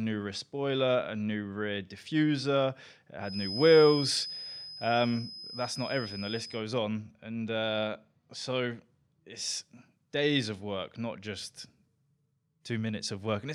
new rear spoiler, a new rear diffuser. It had new wheels. Um, that's not everything. The list goes on, and uh, so it's days of work, not just two minutes of work, and